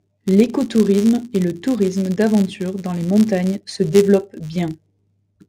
L'écotourisme et le tourisme d'aventure dans les montagnes se développent bien.